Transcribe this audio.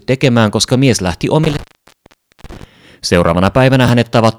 tekemään, koska mies lähti omille Seuraavana päivänä hänet tavattiin